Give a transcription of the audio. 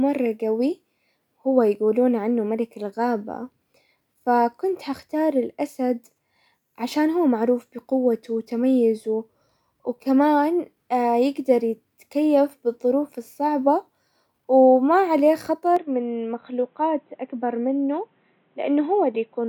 مرة قوي. هو يقولون عنه ملك الغابة، فكنت حختار الاسد عشان هو معروف بقوته وتميزه، وكمان يقدر يتكيف بالظروف الصعبة، وما عليه خطر من مخلوقات اكبر منه، لانه هو اللي يكون